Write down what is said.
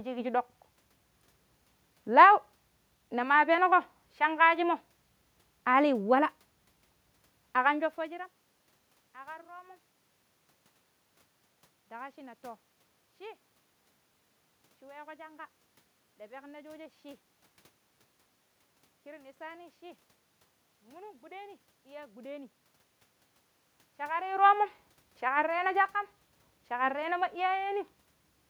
shiki duƙ lau nima penoƙo shanƙajimo alin wala, akam shopo shiram, akan roomon nda ƙashi na toh shii, shi weƙo shanƙa ndapeƙ na shoje shi, shiri misani shin munungbudeni iyai gbudeni shiƙaryu roomon shiuƙar raina shakam, shiƙar raina ma iyayenum.